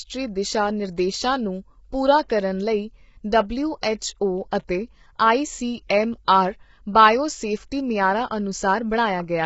ਦਿਸ਼ਾ ਨਿਰਦੇਸ਼ਾਂ ਨੂੰ ਪੂਰਾ ਕਰਨ ਲਈ ਡਬਲਿਊ ਐੱਚ ਓ ਅਤੇ I C M R biosafety ਮਿਆਰਾਂ ਅਨੁਸਾਰ ਬਣਾਇਆ ਗਿਆ